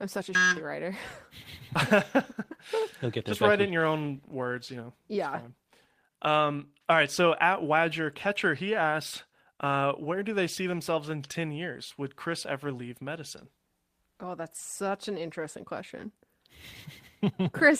I'm such a shitty writer. You'll get there. Just write in your own words, you know. Yeah. Um, all right. So at Wadger Catcher, he asks, uh, where do they see themselves in 10 years? Would Chris ever leave medicine? Oh, that's such an interesting question. Chris.